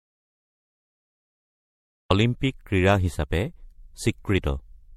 Olympic ক্ৰীড়া হিচাপে স্বীকৃত।